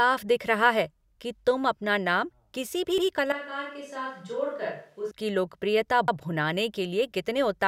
साफ दिख रहा है कि तुम अपना नाम किसी भी कलाकार के साथ जोड़कर उसकी लोकप्रियता भुनाने के लिए कितने उतावले